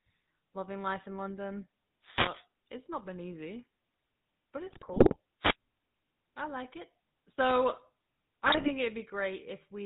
loving life in London. But it's not been easy but it's cool. I like it. So I think it'd be great if